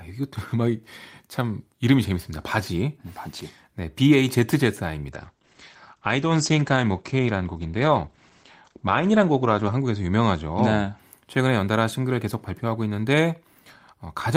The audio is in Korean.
아, 이것도 음악이 참 이름이 재밌습니다. 바지. 네, 바지. 네, B-A-Z-Z-I입니다. I don't think I'm okay라는 곡인데요. 마인이란 곡으로 아주 한국에서 유명하죠. 네. 최근에 연달아 싱글을 계속 발표하고 있는데, 어, 가장